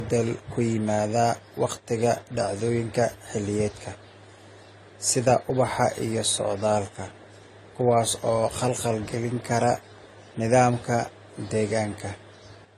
isbeddel ku yimaada wakhtiga dhacdooyinka xilliyeedka, sida ubaxa iyo socdaalka, kuwaas oo khalkhal galin kara nidaamka deegaanka.